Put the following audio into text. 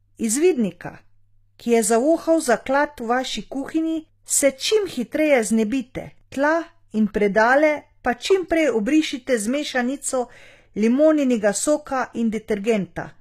Izvidnika, ki je zavohal zaklad v vaši kuhinji, se čim hitreje znebite, tla in predale pa čim prej obrišite z mešanico limoninega soka in detergenta.